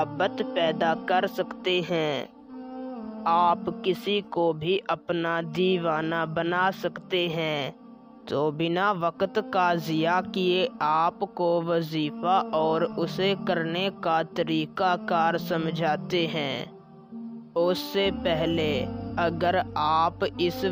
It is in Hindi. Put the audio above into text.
मोहब्बत पैदा कर सकते हैं आप किसी को भी अपना दीवाना बना सकते हैं तो बिना वक्त का ज़िया किए आपको वजीफ़ा और उसे करने का तरीका कार समझाते हैं उससे पहले अगर आप इस